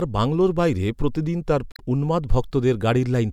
বাংলোর বাইরে প্রতিদিন তার উন্মাদ ভক্তদের গাড়ির লাইন